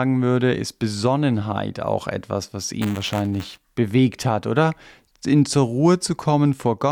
sagen würde, ist Besonnenheit auch etwas, was ihn wahrscheinlich bewegt hat, oder? In zur Ruhe zu kommen vor